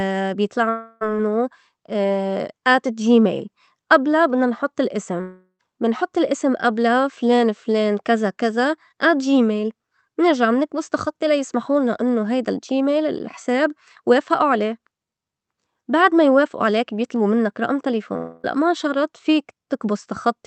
بيطلعلنا إنّو آد جي ميل أبلا بدنا نحُط الاسم. منحُط الاسم أبلا فلان- فلان كزا- كزا آد جي ميل، منرجع منكبُس تخطّي لا يسمحولنا إنّو هيدا الجي ميل الحساب وافئه عليه، بعد ما يوافئه عليك بيطلبو منّك رقم تليفون هلّأ ما شرط فيك تكبُس تخطّي